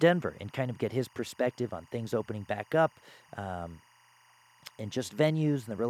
Denver, and kind of get his perspective on things opening back up, um, and just venues and the